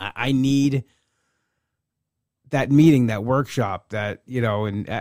I, I need that meeting, that workshop, that you know, and uh,